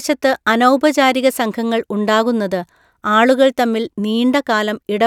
അനൗപചാരിക സംഘങ്ങൾ ഉണ്ടാകുന്നത് ആളുകൾ തമ്മിൽ നീണ്ട കാലം